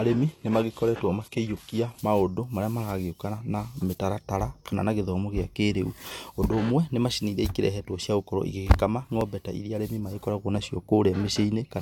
arĩmi nĩmagĩkoretwo makĩiyũkia maũndũ marĩa maragĩũka na mĩtaratara na gĩthomo kĩrĩa kĩ rĩu. ũndũ ũmwe nĩ macini iria ikĩrehetwo ciagũgĩkorwo igĩgĩkama ng'ombe ta iria arĩmi magĩkoragwo nacio kũrĩa mĩciĩ-inĩ kana